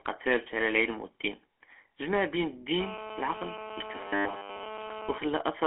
בקה ת׳אבת עלא אלעלם ואלדין, ג׳מע מא בין אלדין אלעקל ואלתסאמח, וخلָא את׳ר